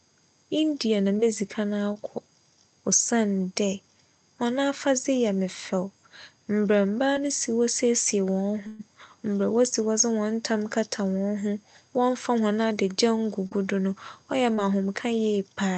India na medzi kan akͻ osiandɛ hͻn afadze yɛ me fɛw. Mbrɛ mbaa no si wosiesie hͻn ho, mbrɛ wosi wͻdze hͻn tam kata hͻn ho, wͻmmfa hͻn adagyaw nngugu do no, ͻyɛ me ahomka yie